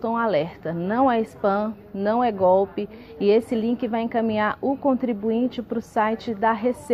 um alerta: não é spam, não é golpe, e esse link vai encaminhar o contribuinte para o site da Receita